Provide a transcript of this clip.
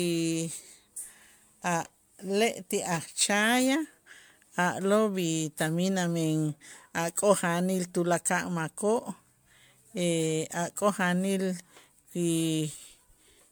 ki a' le' ti a' chaya a'lo' vitamina men a' k'oja'anil tulakal makoo' a' k'oja'anil y